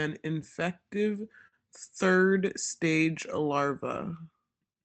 an infective third stage larva.